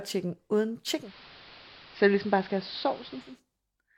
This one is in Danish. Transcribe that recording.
chicken uden chicken. Så jeg ligesom bare skal have sovsen.